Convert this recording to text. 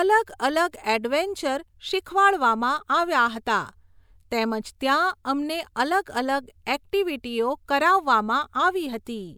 અલગ અલગ ઍડવેન્ચર શીખવાડવામાં આવ્યાં હતાં તેમ જ ત્યાં અમને અલગ અલગ ઍક્ટિવિટીઓ કરાવવામાં આવી હતી.